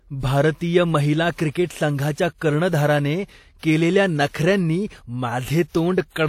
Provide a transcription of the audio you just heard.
भारतीय महिला क्रिकेट संघाच्या कर्णधाराने केलेल्या नखऱ्यांनी माझे तोंड